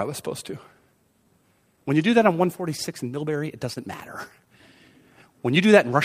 I was supposed to. When you do that on 146 in Millbury, it doesn't matter. When you do that in rush